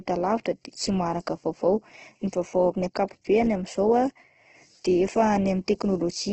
fahitalavitra dia tsy maharaka vaovao, ny vaovao amin'ny akapobeany amin'izao ah de efa any amin'ny teknôlojia